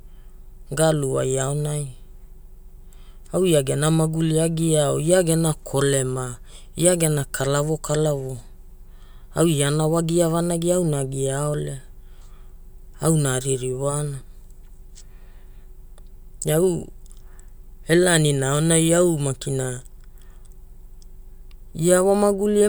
ga alu wai aonai. Au ia gena maguli agiaao, ia gena kolema, ia gena kalawo kalawo, au iana wa gia vanagi auna agiaa ole, auna aririwana. Ne au e laanina aonai au makina ia wa maguli